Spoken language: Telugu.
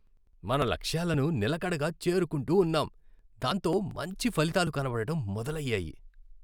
మన లక్ష్యాలను నిలకడగా చేరుకుంటూ ఉన్నాం, దాంతో మంచి ఫలితాలు కనపడటం మొదలయ్యాయి.